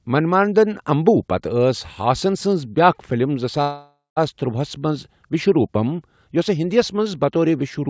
منمادن اَمبو پتہٕ ٲس ہاسن سٕنز بیاکھ فِلم زٕ ساس تُرٛواہس منز وِشو رُوٗپم ، یۄسہ ہِندی یس منز بطور